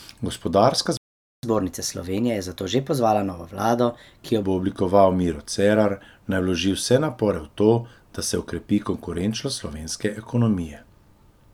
Gospodarska zbornica Slovenije je zato že pozvala novo vlado, ki jo bo oblikoval Miro Cerar, naj vloži vse napore v to, da se okrepi konkurenčnost slovenske ekonomije.